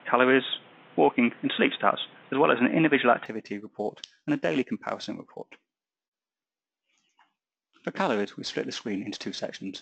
calories, walking and sleep stats, as well as an individual activity report and a daily comparison report. For calories, we split the screen into two sections.